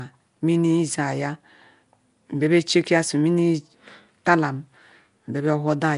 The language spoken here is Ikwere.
mm ziaya talam mbia bea hodaya